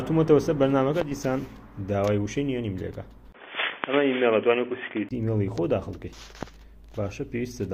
هاتوومەتەوە سەر بەرنمەکە دیسان داوای وشەی یە نیملێکە ئەمە ئیمێڵە دوانێک و سکرێتی ئیمێڵی خۆ داخلکەی باشە پێویستە